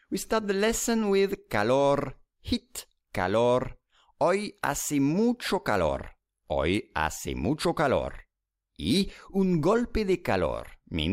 We start the lesson with calor, hit, calor. Hoy hace mucho calor. Hoy hace mucho calor. Y un golpe de calor means